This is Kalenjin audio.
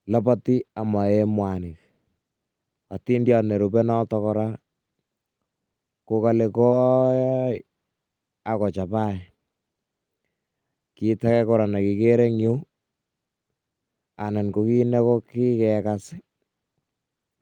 loboti ako moe mwanik, atindon nerube notok kora kokole kooi ako chabai, kiit ake nakere eng yu anan ko kit neki kekas,